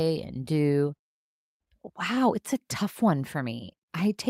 and do. Wow, it's a tough one for me. I take